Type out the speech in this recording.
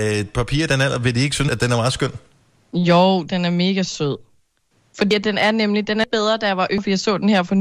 et par piger den alder, vil de ikke synes, at den er meget skøn? Jo, den er mega sød. Fordi at den er nemlig, den er bedre, da jeg var yngre, for jeg så den her for